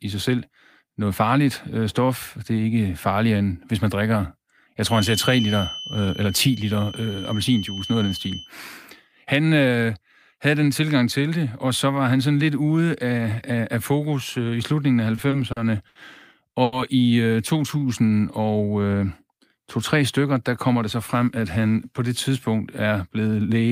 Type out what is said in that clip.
i sig selv noget farligt øh, stof. Det er ikke farligere, end hvis man drikker jeg tror, han sagde 3 liter øh, eller 10 liter øh, appelsinjuice, noget af den stil. Han øh, havde den tilgang til det, og så var han sådan lidt ude af, af, af fokus øh, i slutningen af 90'erne. Og i øh, 2000 og... Øh, to-tre stykker, der kommer det så frem, at han på det tidspunkt er blevet læge